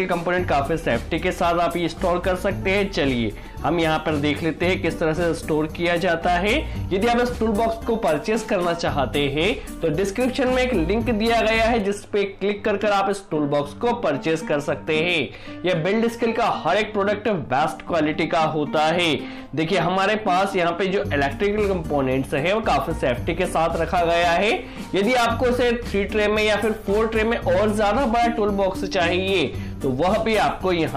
component काफ़ी safety के साथ आप ये स्टोर कर सकते हैं चलिए हम यहाँ पर देख लेते हैं किस तरह से स्टोर किया जाता है यदि आप इस टूल बॉक्स को परचेस करना चाहते हैं तो डिस्क्रिप्शन में एक लिंक दिया गया है जिस पे क्लिक क्लिक कर कर आप इस टूल बॉक्स को परचेज कर सकते हैं यह बिल्ड स्किल का हर एक प्रोडक्ट बेस्ट क्वालिटी का होता है देखिए हमारे पास यहाँ पे जो इलेक्ट्रिकल कंपोनेंट्स है वो काफी सेफ्टी के साथ रखा गया है यदि आपको इसे थ्री ट्रे में या फिर फोर ट्रे में और ज्यादा बड़ा टूल बॉक्स चाहिए तो वह भी आपको यहाँ